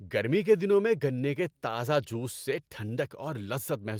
گرمی کے دنوں میں گنے کے تازہ جوس سے ٹھنڈک اور لذت